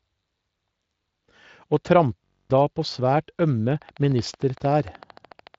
Og trampet da på svært ømme ministertær.